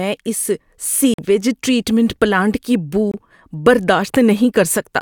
اس sewage treatment plant کی بو برداشت نہیں کر سکتا۔